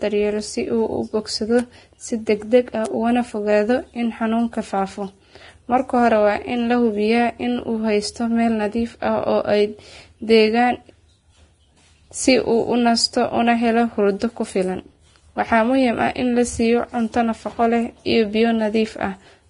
daryeelo si uu u bogsado si degdeg ah ugana fogaado in xanuunku faafo. Marka hore waa in la hubiyaa in uu haysto meel nadiif ah oo deggan si uu u nasto una helo hurdo ku filan. Waxaa muhiim ah in la siiyo cunto nafaqo leh iyo biyo nadiif ah